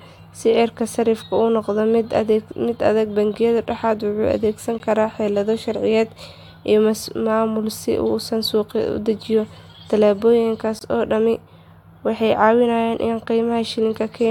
sicirka sarifku uu noqdo mid aan degganayn bangiga dhexe wuxuu adeegsan karaa xeelado sharciyeed iyo maamul si uu suuqa u dejiyo. Tallaabooyinkaas oo dhami waxay ka caawiyaan in qiimaha shilinka kenya